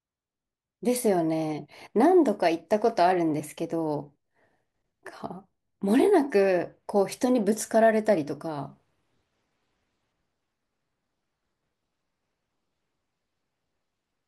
ですよね。何度か行ったことあるんですけど、か、漏れなく、こう、人にぶつかられたりとか、